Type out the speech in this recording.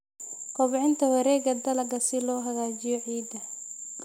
Kobcinta wareegga dalagga si loo hagaajiyo ciidda.